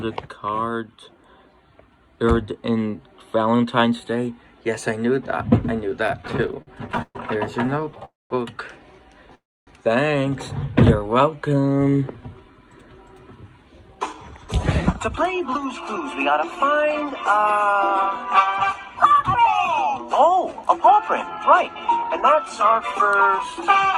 a card in Valentine's Day? Yes, I knew that. I knew that too. Here's your notebook. Thanks. You're welcome. To play Blues Clues, we gotta find, uh... Coffee! Oh! footprint, right. And that's our first...